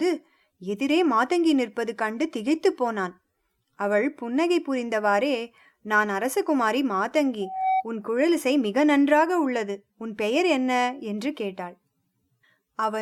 எதிரே மாதங்கி நிற்பது கண்டு திகைத்து போனான் அவள் புன்னகை புரிந்தவாறே நான் அரசகுமாரி மாதங்கி உன் குழலிசை மிக நன்றாக உள்ளது உன் பெயர் என்ன என்று கேட்டாள்